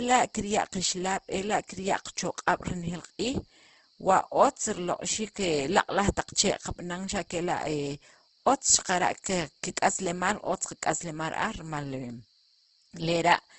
ela' kirya' qixlaab', ela' kirya' qachoq'ab' renejeel q'iij wa otz riloq'xiik he laq'laj taq chee' qab'anan xa' kela' he otz kik'aslemaal, otz qak'aslemaal ra'aj rimal lera'